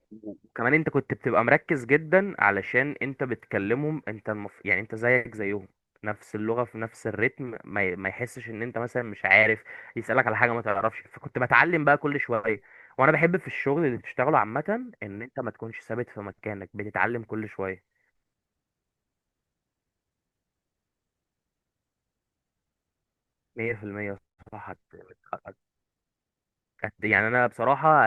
وكمان انت كنت بتبقى مركز جدا علشان انت بتكلمهم انت المف... يعني انت زيك زيهم نفس اللغة في نفس الريتم ما, ي... ما يحسش ان انت مثلا مش عارف يسألك على حاجة ما تعرفش فكنت بتعلم بقى كل شوية وانا بحب في الشغل اللي بتشتغله عامة ان انت ما تكونش ثابت في مكانك بتتعلم كل شوية 100% صح هت... هت- هت- يعني انا بصراحة